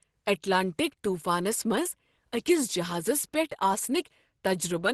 Atlantic طوفانس منٛز أکس جہازس پیٹھ آسنٕکۍ تجربن